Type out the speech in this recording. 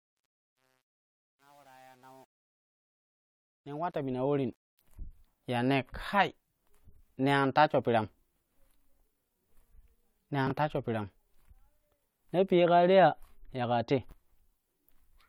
ule ular ƙoɗɗi na ularai ya nawo nen ular ta mina ulorin ga ne kai nei an tashsho piram, nei an tashsho piram na piye kaa te ya ya kaa te,